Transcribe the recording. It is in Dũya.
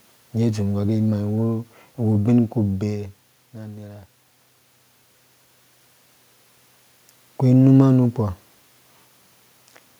ngge itsu umum ingɔr ugɛ imang awu ubin ku bee ina anera akoi unuma nukpɔ